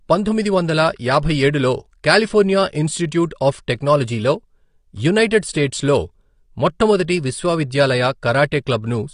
పంతొమ్మిది వందల యాభైఏడులో కాలిఫోర్నియా ఇన్స్టిట్యూట్ ఆఫ్ టెక్నాలజీలో యునైటెడ్ స్టేట్స్లో మొట్టమొదటి విశ్వవిద్యాలయ కరాటే క్లబ్ను